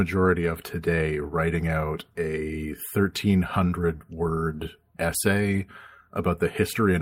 majority of today writing out a 1,300 word essay about the history and